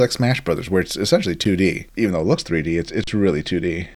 like Smash Brothers, where it's essentially 2D. Even though it looks 3D, it's, it's really 2D.